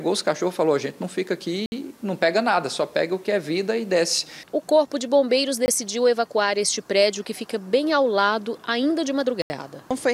os cachorros e falou, a gente não fica aqui, não pega nada, só pega o que é vida e desce. O Corpo de Bombeiros decidiu evacuar este prédio que fica bem ao lado ainda de madrugada. Então, foi